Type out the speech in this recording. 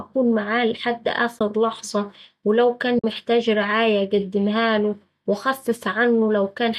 أكون معاه لحد آخر لحظة ولو كان محتاج رعاية أقدمهاله وأخفف عنه لو كان